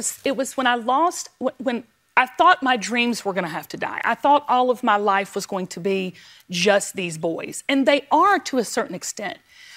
was it was when I lost when I thought my dreams were going to have to die. I thought all of my life was going to be just these boys, and they are to a certain extent.